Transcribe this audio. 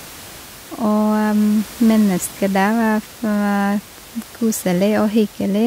Og mennesker der var f var koselig og hyggelig.